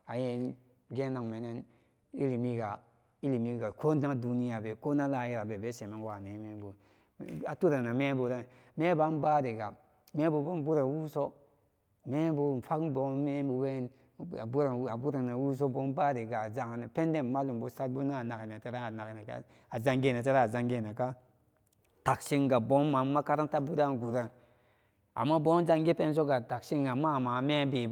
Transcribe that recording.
aye ge nagmenen ilimiga ilimiga ko inag duniyabe kona layirabe be semen wanemembu aturanen meburan meba bariga mebubo iburan wuso mebu ifagbo mebuben aburenen wuso bonba riga penden malombugat bunnen inagenen teran a jangenen ka tansinga bonma makaranta buda guren ammabo zangi pansoga mama membebu